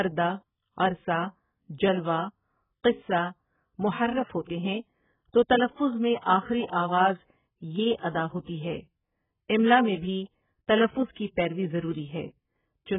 پردہ، عرصہ، جلوہ، قصّہ محرّف ہوتے ہیں تو تلفّظ میں آخری آواز ے ادا ہوتی ہے املا میں بھی تلفّظ کی پیروی ضروری ہے